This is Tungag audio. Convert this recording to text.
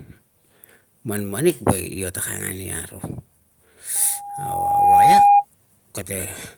manmanik we io taka angan ia aro au a waia kate